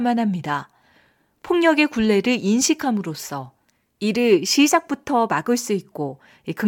합니다. 폭력의 굴레를 인식함으로써 이를 시작부터 막을 수 있고